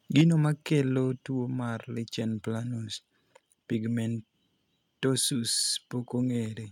Gino makelo tuo mar lichen planus pigmentosus pok ong'ere.